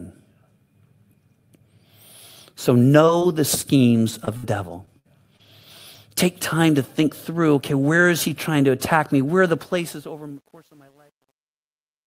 So know the schemes of the devil. Take time to think through okay, where is he trying to attack me? Where are the places over the course of my life that he gets in there and,